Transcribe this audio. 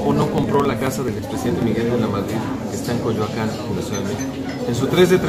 o no compró la casa del expresidente Miguel de la Madrid, que está en Coyoacán, en En su 3 de